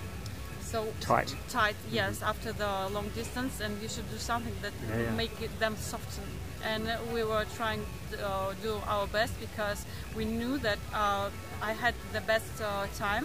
so tight. Tight, mm-hmm. yes, mm -hmm. after the long distance, and you should do something that yeah, yeah. make it, them soften. And we were trying to uh, do our best because we knew that uh, I had the best uh, time